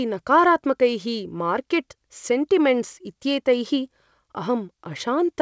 नकारात्मिकैः market sentiments इत्येतैः अहम् अशान्तः